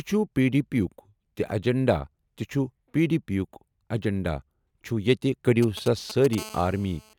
چھُ P D P یُک تہِ ایٚجنٛڈا تہِ چھُ یی پی ڈی پی یُک ایجنڈا چھُ ییٚتہِ کٔڈِو سا سٲرٕے آرمی